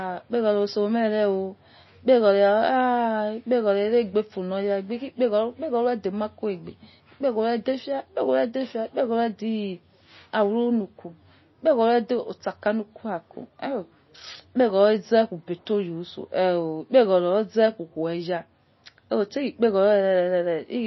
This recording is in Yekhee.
ikpeghoro osome ikpeghoro airegbe fu oloyare, ikpeghoro lure de makhuegbe. Ikpeghoro lure da wuru luku, ikpeghoro lure dọ osa lukhu aku. Ikpeghoro ozi ugbe toyu seh, ikpeghoro oze ukhue ya se hi ikpeghoro rere,